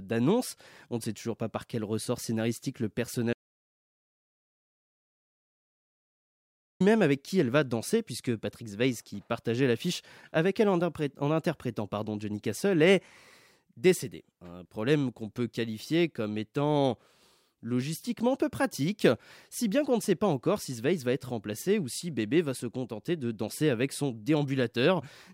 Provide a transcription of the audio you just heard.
d'annonce. On ne sait toujours pas par quel ressort scénaristique le personnage même avec qui elle va danser, puisque Patrick Swayze, qui partageait l'affiche avec elle en, en interprétant pardon, Johnny Castle, est décédé. Un problème qu'on peut qualifier comme étant logistiquement peu pratique, si bien qu'on ne sait pas encore si Sveis va être remplacé ou si Bébé va se contenter de danser avec son déambulateur,